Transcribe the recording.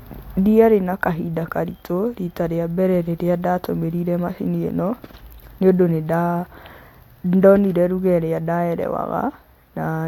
Ndiarĩ na kahinda karitũ rita rĩa mbere rĩrĩa ndatũmĩrire macini ĩno nĩ ũndũ nĩndonire lugha ĩrĩa ndaerewaga na